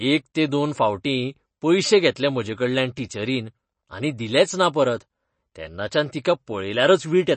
एक ते दोन फावटीं पयशे घेतले म्हाजेकडल्यान टिचरीन आनी दिलेच ना परत, तेन्नाच्यान तिका पळयल्यारच वीट